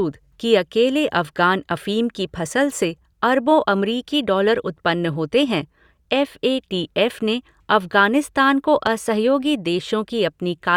कि अकेले अफ़गान अफ़ीम की फ़सल से अरबों अमरीकी डालर उत्पन्न होते हैं, एफ़एटीएफ़ ने अफ़गानिस्तान को असहयोगी देशों की अपनी